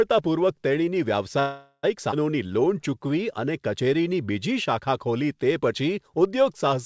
સફળતાપૂર્વક તેણીની વ્યવસાયિક સાધનોની લોન ચૂકવી અને કચેરીની બીજી શાખા ખોલી તે પછી ઉદ્યોગસાહસિક